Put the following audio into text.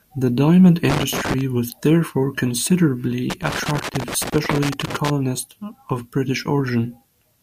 The diamond industry was therefore considerably attractive, especially to colonists of British origin.